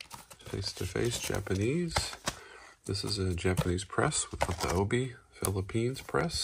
face-to-face -face Japanese, this is a Japanese press with the obi, Philippines press.